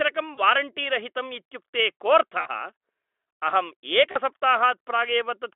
मिश्रकं वारण्टीरहितम् इत्युक्ते कोर्थः? अहं एकसप्ताहात् प्रागेव तत्